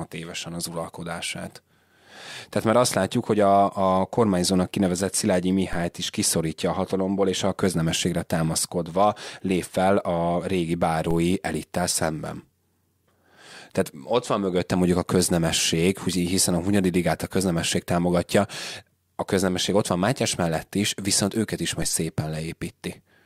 évesen az uralkodását. Tehát már azt látjuk, hogy a, a kormányzónak kinevezett Szilágyi Mihályt is kiszorítja a hatalomból, és a köznemességre támaszkodva lép fel a régi bárói elittel szemben. Tehát ott van mögöttem mondjuk a köznemesség, hiszen a Hunyadi Ligát a köznemesség támogatja, a köznemesség ott van Mátyás mellett is, viszont őket is majd szépen leépíti.